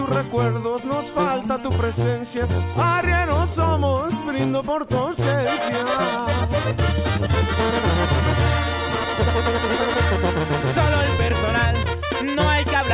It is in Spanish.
tus recuerdos, nos falta tu presencia. Arrieros somos, brindo por tu ausencia.